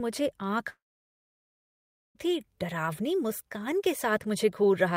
मुझे आँख ही डरावनी मुस्कान के साथ मुझे घूर रहा